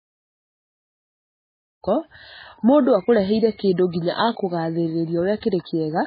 rĩrĩa ũrĩ thoko, mũndũ akũreheire kĩndũ nginya akũgathĩrĩria ũrĩa kĩrĩ kĩega,